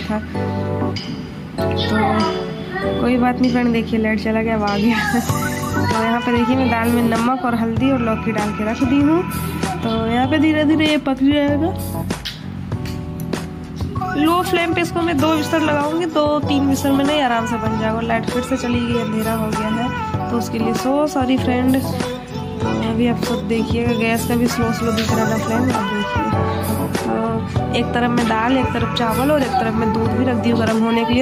था तो कोई बात नहीं फ्रेंड देखिए लाइट चला गया अब आ गया तो यहाँ पे देखिए मैं दाल में नमक और हल्दी और लौकी डाल के रख दी हूँ तो यहाँ पे धीरे धीरे ये पक जाएगा लो फ्लेम पे इसको मैं दो बिस्तर लगाऊंगी दो तीन बिस्तर में नहीं आराम से बन जाएगा लाइट फिर से चली गई अंधेरा हो गया है तो उसके लिए सो सॉरी फ्रेंड तो अभी आप खुद देखिएगा गैस का भी स्लो स्लो दिख रहा था फ्लेम आप देखिए एक तरफ में दाल एक तरफ चावल और एक तरफ में दूध भी रख दी हूँ गर्म होने के लिए